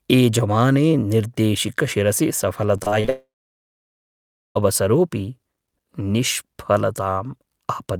एजमाने निर्देशकशिरसि सफलतायाः अवसरो‍ऽपि निष्फलताम्